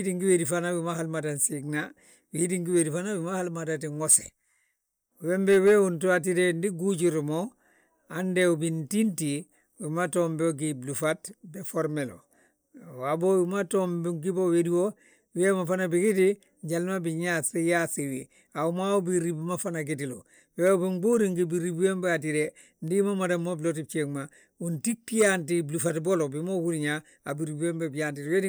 gí wédi fana wi ma hal madan siigna, wii tti gí wédi fana, wi ma hal madatin wose. Wembe wee wi nto hatide, ndi gwujuri mo, hande bintínti, wi ma to be gí blúŧat, be formelu. Waabo wi ma toon gí bo wédi wo, wee mafan bigiti njali ma binyayaaŧi wi, a wi maa wi birib ma fana gitilu, we binɓurri ngi biribi wembe hatide. Ndi himamadan mo blotin bjéŋ ma, untibi yaanti blúŧa bolo, bima húrin yaa a birib wembe byaantite, wee